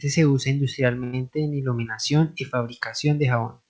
se usa industrialmente en iluminación y fabricación de jabón.